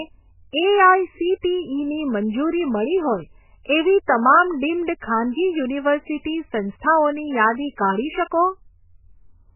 એઆઈસીટીઈની મંજૂરી મળી હોય એવી તમામ ડીમ્ડ ખાનગી યુનિવર્સિટી સંસ્થાઓની યાદી કાઢી શકો